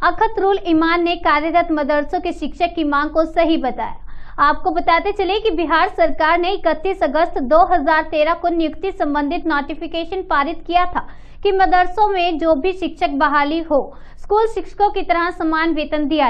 अखतरुल ईमान ने कार्यरत मदरसों के शिक्षक की मांग को सही बताया आपको बताते चले कि बिहार सरकार ने 31 अगस्त 2013 को नियुक्ति संबंधित नोटिफिकेशन पारित किया था कि मदरसों में जो भी शिक्षक बहाली हो स्कूल शिक्षकों की तरह समान वेतन दिया